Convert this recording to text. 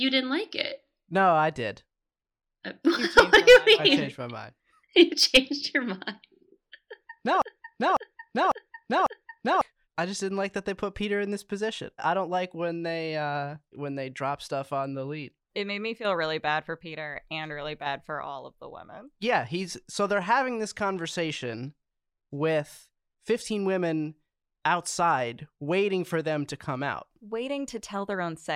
you didn't like it. No, I did. what do you mean? I changed my mind. You changed your mind. no, I just didn't like that they put Peter in this position. I don't like when they uh when they drop stuff on the lead. It made me feel really bad for Peter and really bad for all of the women. Yeah, he's so they're having this conversation with 15 women outside waiting for them to come out. Waiting to tell their own sex